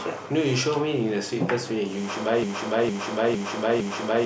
no you show me the safest way you should buy a